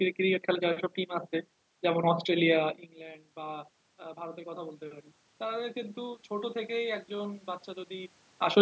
cricket খেলা যেসব team আছে যেমন অস্ট্রেলিয়া ইংল্যান্ড বা আহ, ভারতের কথা বলতে পারি তাদের কিন্তু ছোট থেকেই একজন বাচ্চা যদি আসলে